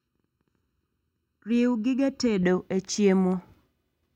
Riu gige tedo e chiemo